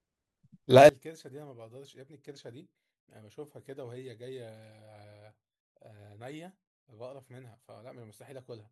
لا الكرشه دي انا ما بقدرش يا ابني الكرشه دي انا بشوفها كده وهي جايه آه، آه، نيه بقرف منها فلا من المستحيل اكلها